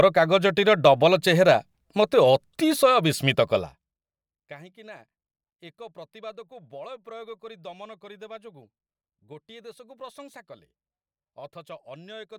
ଖବରକାଗଜଟିର double ଚେହେରା ମୋତେ ଅତିଶୟ ବିସ୍ମିତ କଲା, କାହିଁକି ନା, ଏକ ପ୍ରତିବାଦକୁ ବଳ ପ୍ରୟୋଗ କରି ଦମନ କରିଦେବା ଯୋଗୁଁ ଗୋଟିଏ ଦେଶକୁ ପ୍ରଶଂସା କଲେ, ଅଥଚ ଅନ୍ୟ ଏକ